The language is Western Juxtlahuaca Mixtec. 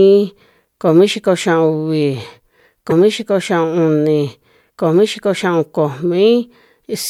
komi xiko xia'un uvi, komi xiko xia'un uni, komi xiko xia'un komi, iin